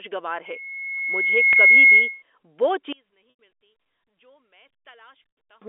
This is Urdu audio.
ناخوشگوار ہے۔ مجھے کبھی بھی وہ چیز نہیں ملتی جو میں تلاش کرتا ہوں۔